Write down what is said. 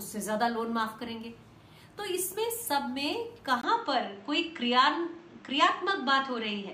उससे ज़्यादा लोन माफ़ करेंगे तो इसमें सब में कहाँ पर कोई क्रिया क्रियात्मक बात हो रही है